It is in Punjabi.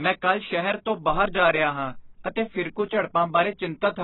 ਮੈਂ ਕੱਲ੍ਹ ਸ਼ਹਿਰ ਤੋਂ ਬਾਹਰ ਜਾ ਰਿਹਾ ਹਾਂ ਅਤੇ ਫਿਰਕੂ ਝੜਪਾਂ ਬਾਰੇ ਚਿੰਤਤ